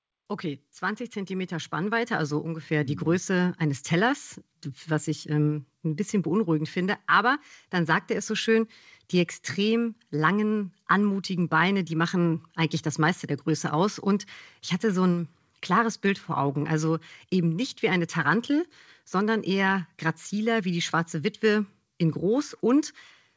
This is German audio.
Okay, 20 Zentimeter Spannweite, also ungefähr die mhm. Größe eines Tellers, was ich ähm, ein bisschen beunruhigend finde. Aber dann sagt er es so schön, die extrem langen, anmutigen Beine, die machen eigentlich das meiste der Größe aus. Und ich hatte so ein klares Bild vor Augen. Also eben nicht wie eine Tarantel, sondern eher graziler wie die schwarze Witwe in groß und